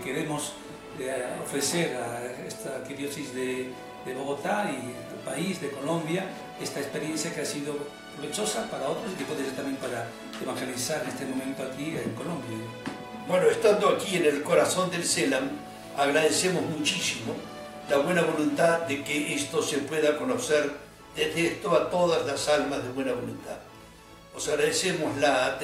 queremos eh, ofrecer a esta arquidiócesis de, de Bogotá y al país de Colombia esta experiencia que ha sido provechosa para otros y que puede ser también para en este momento aquí en Colombia. Bueno, estando aquí en el corazón del CELAM, agradecemos muchísimo la buena voluntad de que esto se pueda conocer desde esto a todas las almas de buena voluntad. Os agradecemos la